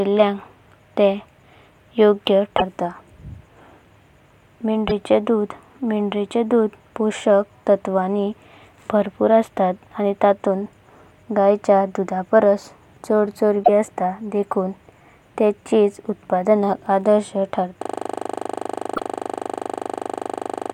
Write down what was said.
असलेल्या ते योग्य ठरतात। मेंधारांचें दूध मेंधारांचें दूध पोषक तत्वांनी भरपूर असतात आणि ततूंत गयाच्या दूधापरसा छद चरबी अहतात। देखकर ते चीज-चीज़ उत्पादनाका आदर्श ठरतात।